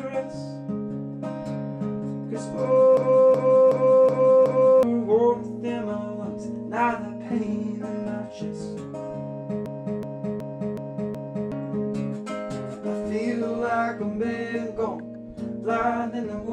Cause oh, warmth in my lungs Not the pain in my chest I feel like a man gone Blind in the